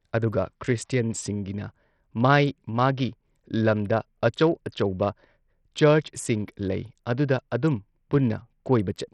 ꯑꯗꯨꯒ ꯈ꯭ꯔꯤꯁꯇꯤꯌꯟ ꯁꯤꯡꯒꯤꯅ ꯃꯥꯏ ꯃꯥꯒꯤ ꯂꯝꯗ ꯑꯆꯧ ꯑꯆꯧꯕ ꯆꯔꯁꯁꯤꯡ ꯂꯩ ꯑꯗꯨꯗ ꯑꯗꯨꯝ ꯄꯨꯟꯅ ꯀꯣꯏꯕ